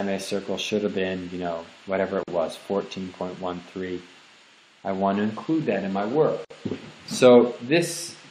semicircle should have been, you know, whatever it was, 14.13. I want to include that in my work. So this